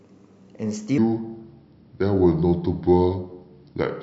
and still there were notable